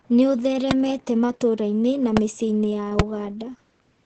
Nĩ ũtheremete matũũra-inĩ na mĩciĩ-inĩ ya Uganda.